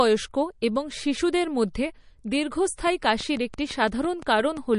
এবং শিশুদের মধ্যে দীর্ঘস্থায়ী কাশির একটি সাধারণ কারণ হল